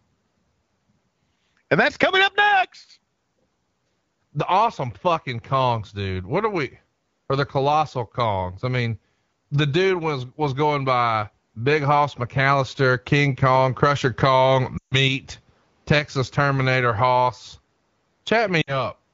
And that's coming up next. The awesome fucking Kongs, dude. What are we? Or the colossal Kongs. I mean, the dude was was going by Big Hoss McAllister, King Kong, Crusher Kong, Meat, Texas Terminator Hoss. Chat me up.